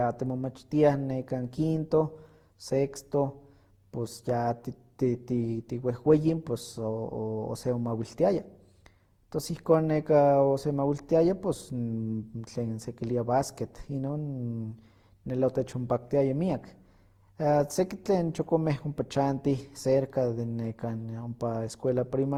yatimomachtiah quinto, sexto, pus ya ti- ti- tiwehweyin o- o- oseonmawiltiaya. Tos ihkon neka osemawiltiaya pus tlen sekilia b+asquet, inon neli otechpnpaktiaya miak. Seki tlen chokomeh ompa chantih cerca de nekan ompa escuela primaria,